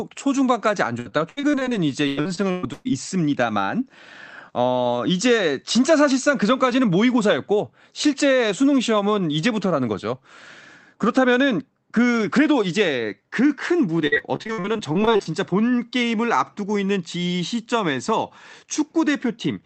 초중반까지 안 좋았다가 최근에는 이제 연승을 거두고 있습니다만 어, 이제 진짜 사실상 그전까지는 모의고사였고 실제 수능 시험은 이제부터라는 거죠. 그렇다면은 그 그래도 이제 그 큰 무대 어떻게 보면은 정말 진짜 본 게임을 앞두고 있는 지 시점에서 축구 대표팀